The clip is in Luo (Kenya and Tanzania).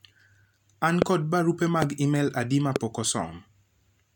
an kod barupe mag email adi mapok osom